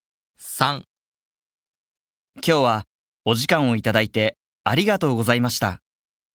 3今日はお時間をいただいてありがとうございました。